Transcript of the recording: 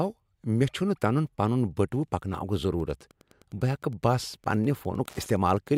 مےٚ چھُنہٕ تنہ پنُن بٹوٕ پكناونک ضرورت۔ بہٕ ہیکہٕ بس پننہِ فونُک استعمال